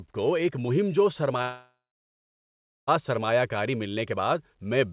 اپ کو ایک مہم جو سرمایہ خواہ سرمایہ کاری ملنے کے بعد میں